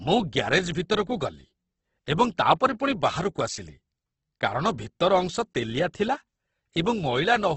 ମୁଁ ଗ୍ୟାରେଜ୍‌ ଭିତରକୁ ଗଲି ଏବଂ ତା'ପରେ ପୁଣି ବାହାରକୁ ଆସିଲି କାରଣ ଭିତର ଅଂଶ ତେଲିଆ ଥିଲା ଏବଂ ମଇଳା